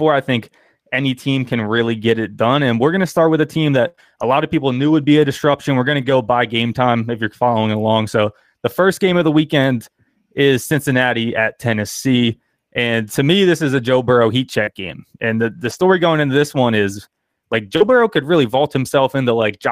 I think any team can really get it done. And we're going to start with a team that a lot of people knew would be a disruption. We're going to go by game time if you're following along. So the first game of the weekend is Cincinnati at Tennessee. And to me, this is a Joe Burrow heat check game. And the, the story going into this one is like Joe Burrow could really vault himself into like